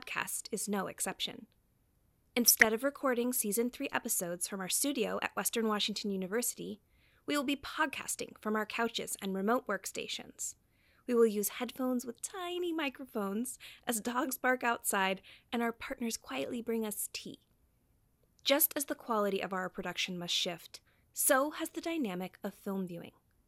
podcast is no exception. Instead of recording season three episodes from our studio at Western Washington University, we will be podcasting from our couches and remote workstations. We will use headphones with tiny microphones as dogs bark outside and our partners quietly bring us tea. Just as the quality of our production must shift, so has the dynamic of film viewing.